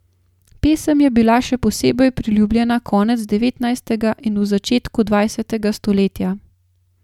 Pesem je bila še posebej priljubljena konec devetnajstega in v začetku dvajsetega stoletja.